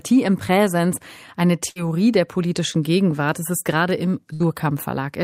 im Präsens, eine Theorie der politischen Gegenwart. Es ist gerade im Surkamp Verlag